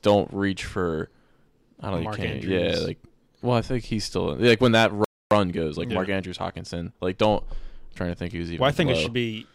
don't reach for. I don't know. Andrews. yeah, like well, I think he's still like when that run goes, like yeah. Mark Andrews, Hockenson. Like, don't. I'm trying to think who's even. Well, I think low. it should be